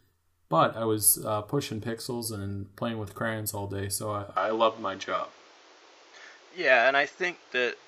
But I was uh, pushing pixels and playing with crayons all day, so I, I loved my job. Yeah, and I think that